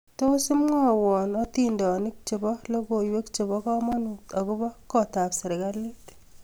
Tos imwawon hatindonik chebo logoywek chebo kamanuut agoba gootab serikalit